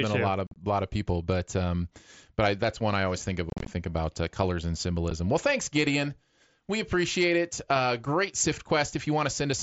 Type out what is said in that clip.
than too. a lot of lot of people, but um, but I, that's one I always think of when we think about uh, colors and symbolism. Well, thanks, Gideon. We appreciate it. Uh, great Sift Quest. If you want to send us